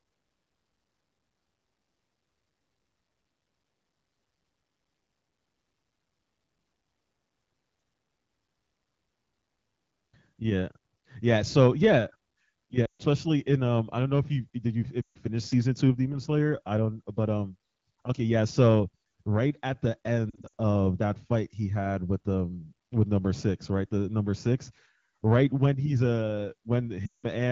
Yeah. Yeah. So yeah. Yeah. Especially in um I don't know if you did you if finished season two of Demon Slayer. I don't but um okay, yeah. So right at the end of that fight he had with um with number six, right? The number six, right when he's uh when him and